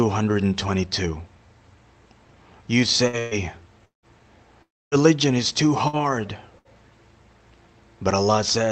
222. You say, religion is too hard. But Allah